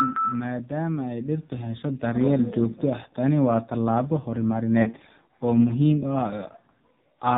waa tilaabo hor narineed,